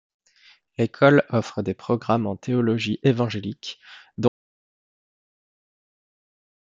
L’école offre des programmes en théologie évangélique, dont